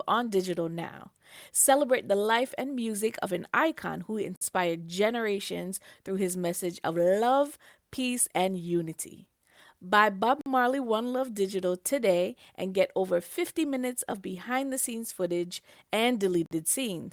on digital now. Celebrate the life and music of an icon who inspired generations through his message of love, peace, and unity. Buy Bob Marley One Love Digital today and get over 50 minutes of behind the scenes footage and deleted scenes.